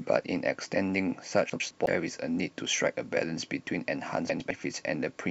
but in extending such support there is A need to strike A balance between enhanced benefits and the